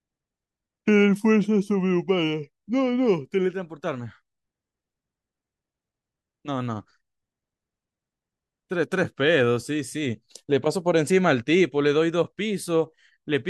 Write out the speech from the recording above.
tener fuerza sobrehumana. No, no, teletransportarme. No, no. Tres, tres pedos, sí, sí. Le paso por encima al tipo, le doy dos pisos, le